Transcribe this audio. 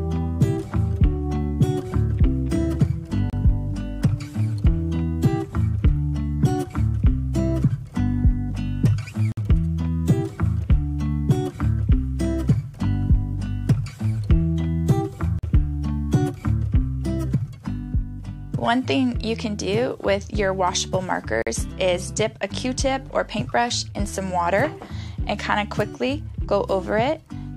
One thing you can do with your washable markers is dip a q-tip or paintbrush in some water and kind of quickly go over it